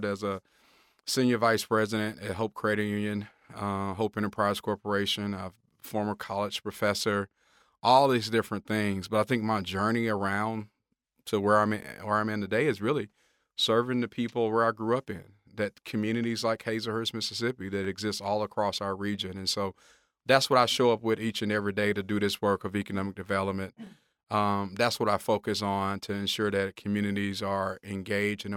as a senior vice president at Hope Credit Union, uh, Hope Enterprise Corporation. i former college professor, all these different things. But I think my journey around to where I'm in, where I'm in today is really serving the people where I grew up in. That communities like Hazlehurst, Mississippi, that exist all across our region, and so that's what I show up with each and every day to do this work of economic development um, that's what I focus on to ensure that communities are engaged in